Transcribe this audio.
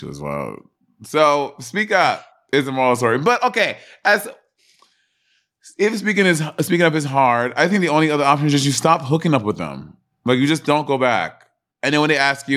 was wild. So speak up is a moral story. But okay, as if speaking is speaking up is hard, I think the only other option is just you stop hooking up with them. Like you just don't go back. And then when they ask